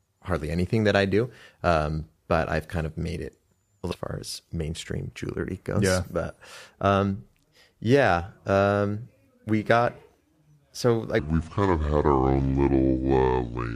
hardly anything that I do, um, but I've kind of made it a little far as mainstream jewelry goes. Yeah. But um, yeah, um, we got so like we've kind of had our own little uh, lane